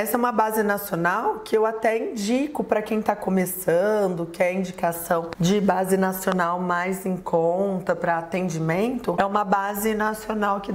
Essa é uma base nacional que eu até indico para quem está começando, quer é indicação de base nacional mais em conta para atendimento. É uma base nacional que